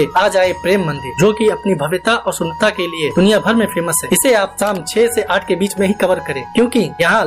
आ जाए प्रेम मंदिर जो की अपनी भव्यता और सुंदरता के लिए दुनिया भर में फेमस है इसे आप शाम छह ऐसी आठ के बीच में ही कवर करें क्यूँकी यहाँ